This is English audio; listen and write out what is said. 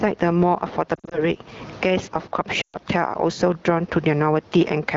the more affordable rates guests of capsule hotels are also drawn to their novelty and